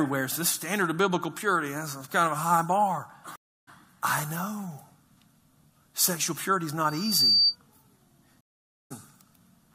So, this standard of biblical purity is kind of a high bar. I know sexual purity is not easy.